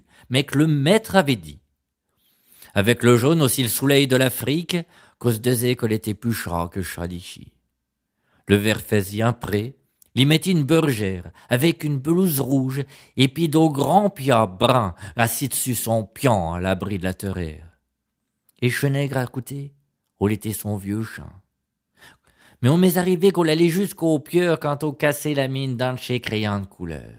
mais que le maître avait dit. Avec le jaune aussi le soleil de l'Afrique, cause plus puchera que chadichi. Le faisait un prêt, l'y mettait une bergère, avec une pelouse rouge, et puis d'au grand pia brun, assis dessus son pian à l'abri de la terre. Et chenègre à côté, où était son vieux chien. Mais on m'est arrivé qu'on allait jusqu'au pieur quand on cassait la mine d'un chez crayons de couleur.